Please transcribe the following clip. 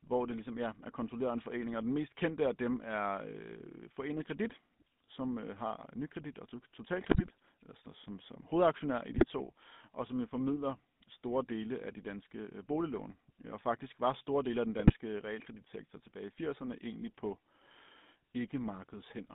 hvor det ligesom ja, er kontrolleret af en forening. Og den mest kendte af dem er øh, Forenet Kredit, som øh, har nykredit og totalkredit, eller som, som, som hovedaktionær i de to, og som jo formidler store dele af de danske øh, boliglån. Og faktisk var store dele af den danske realkreditsektor tilbage i 80'erne egentlig på ikke-markedets hænder,